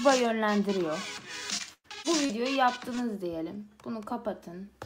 yönlendiriyor. Bu videoyu yaptınız diyelim. Bunu kapatın.